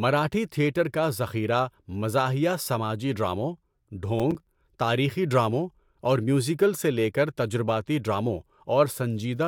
Marathi theatre کا ذخیرہ مزاحیہ سماجی ڈراموں، ڈھونگ، تاریخی ڈراموں، اور میوزیکل سے لے کر تجرباتی ڈراموں اور سنجیدہ